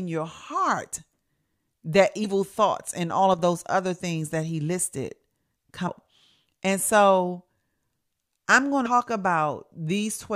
your heart that evil thoughts and all of those other things that he listed come out. And so I'm going talk about these